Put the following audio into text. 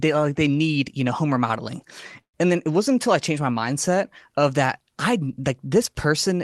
they like they need you know home remodeling and then it wasn't until i changed my mindset of that i like this person